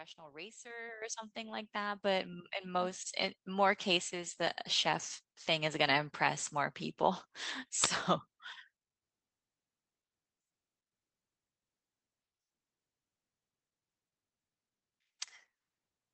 professional racer or something like that. But m- in most, in more cases, the chef thing is gonna impress more people. So,